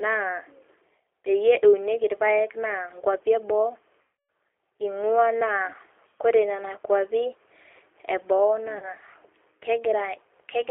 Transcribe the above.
peyie eunieki irpaek na meapi eboo ingwa na ore nona kwapi eboo na kegira